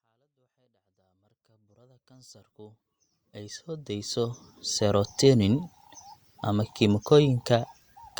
Xaaladdu waxay dhacdaa marka burada kansarku ay soo dayso serotonin ama kiimikooyinka